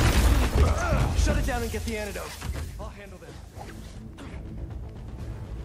Shut it down and get the antidote. I'll handle this.